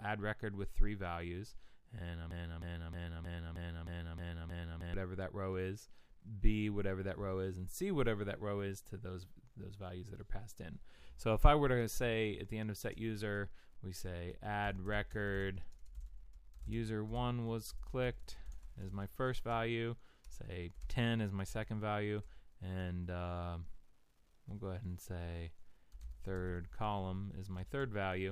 add record with three values and I'm whatever that row is B whatever that row is and C whatever that row is to those those values that are passed in. So if I were to say at the end of set user, we say add record user 1 was clicked is my first value, say 10 is my second value, and uh, we'll go ahead and say third column is my third value.